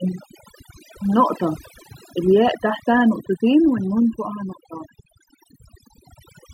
الن- النقطة الياء تحتها نقطتين والنون فوقها نقطة واحدة